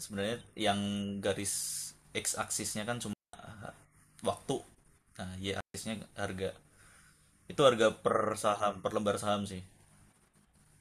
sebenarnya yang garis x aksisnya kan cuma waktu. Nah, y aksisnya harga. Itu harga per saham, per lembar saham sih.